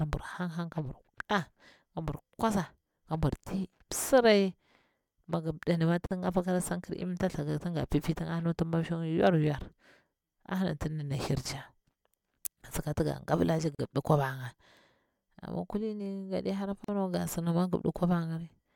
labu ru hang hang ka burp ɗa kabur kwasa, ka bur tiy msira ye, mi gip dinye tin apa kora sankir yimi tamthaku, tin ga pipi tin a nuti manshir nga yar yar, a hani anti dana hir ja. An sakati nga gabila ja girp ɗi kwaba nga amma kalini gaɗi hara panwa, ga sinda ma gip ɗi kwabanga ri